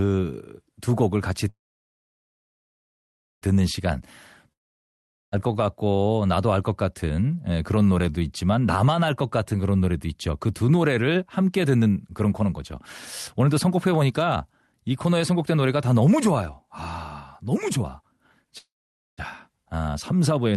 그 두 곡을 같이 듣는 시간. 알 것 같고 나도 알 것 같은 예, 그런 노래도 있지만 나만 알 것 같은 그런 노래도 있죠. 그 두 노래를 함께 듣는 그런 코너인 거죠. 오늘도 선곡해 보니까 이 코너에 선곡된 노래가 다 너무 좋아요. 아, 너무 좋아. 자, 아, 3, 4부에는